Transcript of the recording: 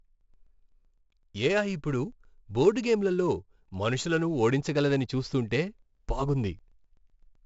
AI ఇప్పుడు board గేమ్లలో మనుషులను ఓడించగలదని చూస్తుంటే బాగుంది.